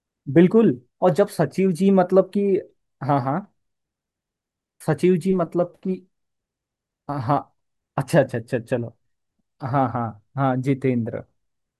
बिल्कुल और जब सचिव जी मतलब कि हाँ हाँ सचिव जी मतलब कि हाँ अच्छा अच्छा अच्छा चलो हाँ हाँ हाँ जितेंद्र